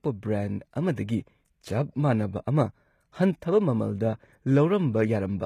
brand ꯑꯃꯗꯒꯤ ꯆꯞ ꯃꯥꯟꯅꯕ ꯑꯃ ꯍꯟꯊꯕ ꯃꯃꯜꯗ ꯂꯧꯔꯝꯕ ꯌꯥꯔꯝꯕ